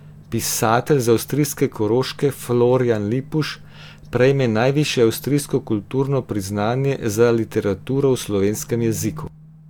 Pisatelj z avstrijske Koroške Florjan Lipuš prejme najvišje avstrijsko kulturno priznanje za literaturo v slovenskem jeziku.